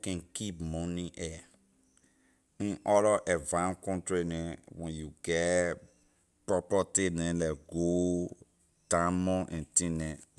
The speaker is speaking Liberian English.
can keep money air in other advance country neh when you get property neh like gold diamond and thing neh